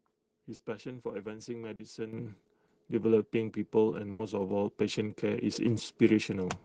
his passion for advancing medicine developing people and most of all patient care is inspirational